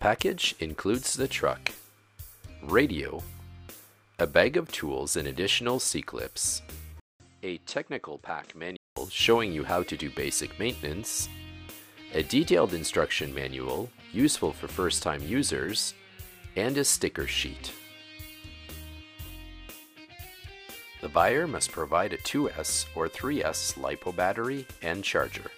package includes the truck, radio, a bag of tools and additional C-clips, a technical pack manual showing you how to do basic maintenance, a detailed instruction manual, useful for first-time users, and a sticker sheet. The buyer must provide a 2S or 3S LiPo battery and charger.